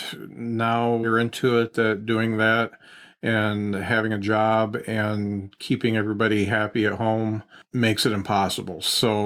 now, year into it, that doing that and having a job and keeping everybody happy at home makes it impossible.